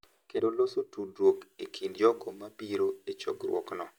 Kendo loso tudruok e kind jogo ma biro e chokruogno.